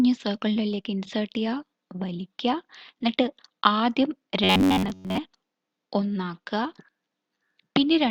കുഞ്ഞ് സർക്കിളിനുള്ളിലേക്ക് ഇൻസേർട്ട് ചെയ്യുക വലിക്കുക എന്നിട്ട് ആദ്യം രണ്ടെണ്ണത്തിന് ഒന്നാക്കുക പിന്നെ